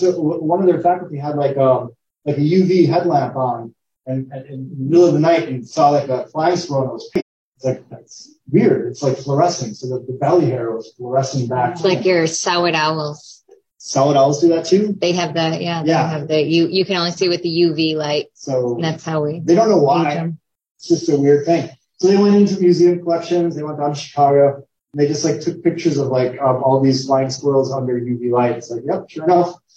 so one of their faculty had like um like a UV headlamp on and, and in the middle of the night and saw like a flying squirrel and it was It's like, that's weird. It's like fluorescing. So the, the belly hair was fluorescing back. It's like your saw-whet owls. Saw-whet owls do that too? They have the, yeah. Yeah. have the, you, you can only see with the UV light. So that's how we. They don't know why. It's just a weird thing. So they went into museum collections. They went down to Chicago. And they just like took pictures of like all these flying squirrels under UV light. It's like, yep, sure enough,